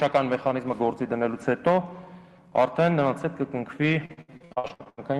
ամբողջական մեխանիզմը գործի դնելուց հետո արդեն նրանց հետ կկնքվի աշխատանքային